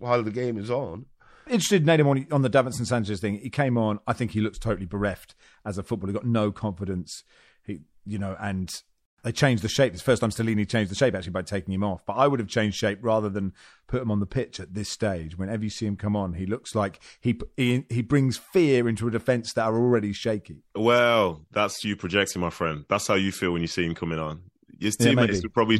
while the game is on interested Nedum on, on the Davinson Sanchez thing. He came on. I think he looks totally bereft as a footballer. He got no confidence. He, you know, and they changed the shape. It's the first time Stellini changed the shape actually by taking him off. But I would have changed shape rather than put him on the pitch at this stage. Whenever you see him come on, he looks like he he, he brings fear into a defence that are already shaky. Well, that's you projecting, my friend. That's how you feel when you see him coming on. His teammates yeah, probably